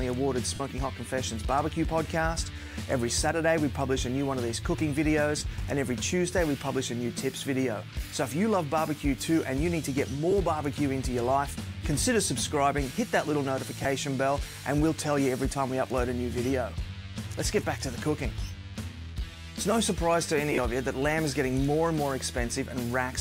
awarded Smoking Hot Confessions barbecue podcast. Every Saturday, we publish a new one of these cooking videos, and every Tuesday, we publish a new tips video. So if you love barbecue too and you need to get more barbecue into your life, consider subscribing, hit that little notification bell, and we'll tell you every time we upload a new video. Let's get back to the cooking. It's no surprise to any of you that lamb is getting more and more expensive and racks